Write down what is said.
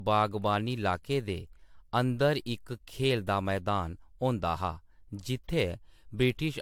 बागवानी इलाके दे अंदर इक खेल दा मैदान होंदा हा जि`त्थै ब्रिटिश